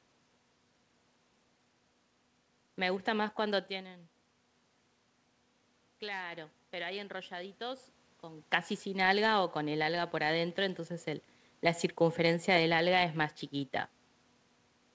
Me gusta más cuando tienen. Claro, pero hay enrolladitos con casi sin alga o con el alga por adentro, entonces el, la circunferencia del alga es más chiquita.